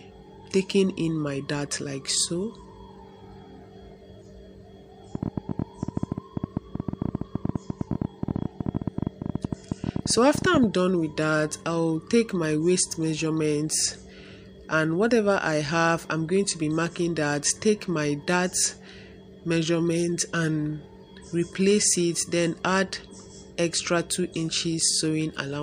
taking in my dart like so so after I'm done with that I'll take my waist measurements and whatever I have I'm going to be marking that take my dart measurement and replace it then add extra 2 inches sewing